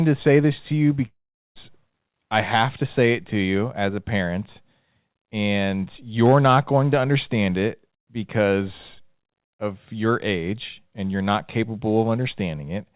to say this to you because I have to say it to you as a parent and you're not going to understand it because of your age and you're not capable of understanding it